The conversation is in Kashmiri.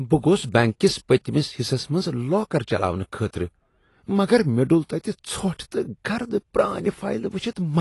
بہٕ گوس بنٛک کس پتمس حصس منٛز لاکر چلاونہٕ خٲطرٕ، مگر مےٚ ڈوٚل تتہ ژھۄٹھ تہٕ گرد پرانہِ فایلہٕ وُچھتھ